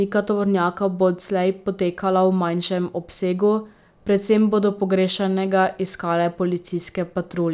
voznika tovornjaka bo odslej potekala v manjšem obsegu, predvsem bodo pogrešanega iskale policijske patrulje.